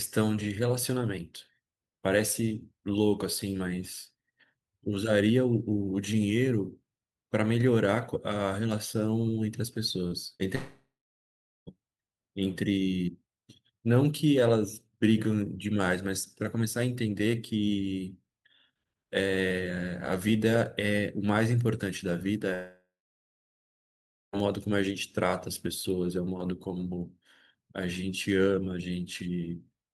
questão de relacionamento. Parece louco assim, mas usaria o, o- o dinheiro para melhorar co- a relação entre as pessoas, entre entre não que elas brigam demais, mas para começar a entender que é, a vida é o mais importante da vida o modo como a gente trata as pessoas, é o modo como a gente ama, a gente